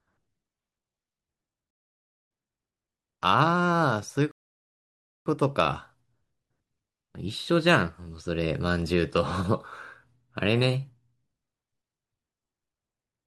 あー、そういうことか。一緒じゃん、それ、まんじゅうと。あれね。